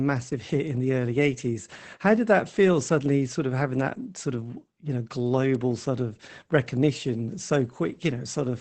massive hit in the early '80s. How did that feel suddenly, sort of having that sort of you know global sort of recognition so quick? You know, sort of